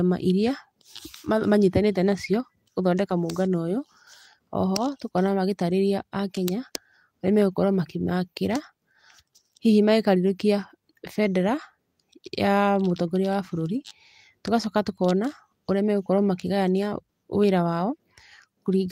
ciama iria manyitanĩte nacio gũthondeka mũngano ũyũ. Oho tũkona magĩtarĩria akenya, ũrĩa magũkorwo makĩmakĩra hihi mangĩkarirũkia bendera ya mũtongoria wa bũrũri. Tũgacoka tũkona ũrĩa magũkorwo makĩgayania wĩra wao